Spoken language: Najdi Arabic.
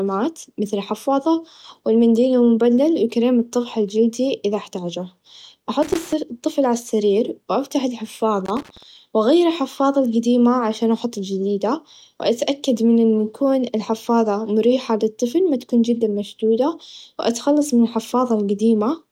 مثل الحفاظه و المنديل المبلل و كريم الطفح الچلدي إذا إحتاچه أحط الطفل عالسرير وأفتح الحفاظه و أغير الحفاظه القديمه عشان أحط الچديده و أتكد من أن يكون الحفاظه مريحه للطفل ماتكون چدا مشدوده و أتخلص من الحفاظه القديمه